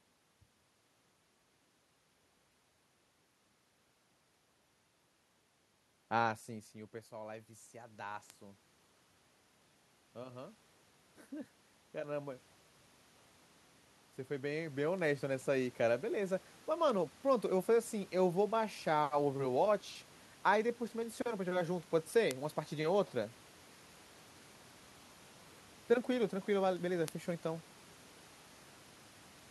Ah, sim, sim, o pessoal lá é viciadaço. Aham. Caramba, você foi bem, bem honesto nessa aí, cara. Beleza. Mas, mano, pronto, eu vou fazer assim, eu vou baixar o Overwatch, aí depois tu me adiciona pra jogar junto, pode ser? Umas partidinhas outra? Tranquilo, tranquilo, vale- beleza, fechou então.